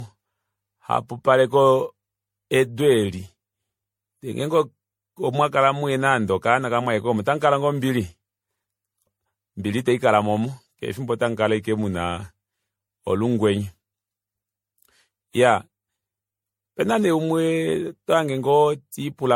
hapupaleke edu eeli ndee ngenge omwakala muhena nande okanona kamwe otamukala ngoo ombili ombili itaikalamo omu keshe efimbo otamukala ashike muna olunghwenye iyaa opena nee umwe otohange ngoo tiipula